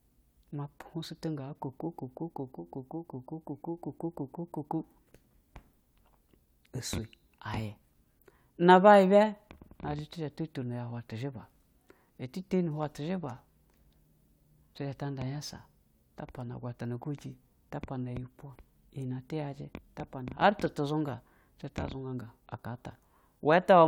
mo huuzo to ugno en, uko, uko, uko, uko, uko, uko, uko, uko, ɛ swɛ, a yi, na aba bɛ na zha tu zha to tono ge ihwɛ tu zhiba ɛtɛ ni ihwɛ to zhiba, tu za ta nda nyesa, tapa agwatana sojɛ ta pana iyi pwa, iyi nɛ tɛ hajɛ ta pana, har ta tu zuusa ti zhel ta zuugga eya ta iwe̱ tɛ iwɛ